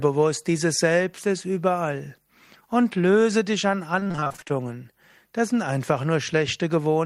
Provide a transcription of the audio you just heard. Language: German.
bewusst, dieses Selbst ist überall. Und löse dich an Anhaftungen. Das sind einfach nur schlechte